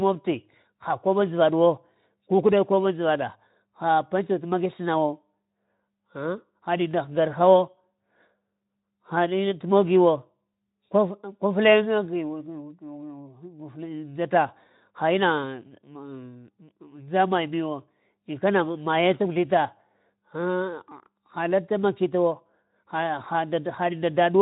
ummata ha kob aŋ dzəvaɗuwo kukəɗa kob aŋ dzəvaɗa ha pentso tə mani slənawo, aghŋ haɗinda həgar hawo, had in-tə mogiwo kuflenge gi dzata ha inna dza maiy miwo, ikanama maye tə kuzlita ha la tamakitawo, ai haɗi nda ɗaɗwo